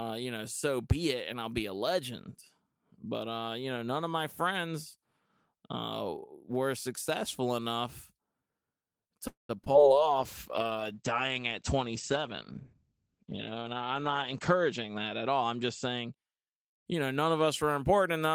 uh, you know so be it and i'll be a legend but uh, you know none of my friends uh, were successful enough to pull off uh, dying at 27 you know and i'm not encouraging that at all i'm just saying you know, none of us were important